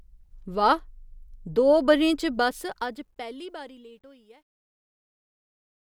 वाह्, दो ब'रें च बस्स अज्ज पैह्ली बारी लेट होई ऐ।